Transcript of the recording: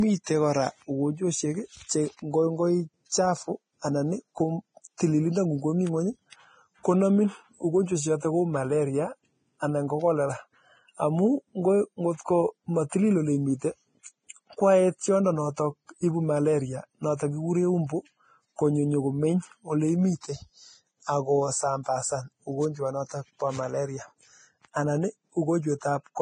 komiten kora ugonjwoshek che ngo chafu anan ngo tililindo ngung komi ngweny konomin ugonjweshchete kou maleria anan ko kolera amun ngotko komatilil ele imiten i koyoe tiondo notok ibu malerianotok kikuren mbu konyo komeny oleimiten akosambasan ugonjwetab maleria anani ugonjwetab